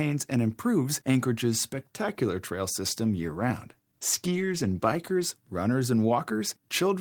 and improves Anchorage's spectacular trail system year round. Skiers and bikers, runners and walkers, children,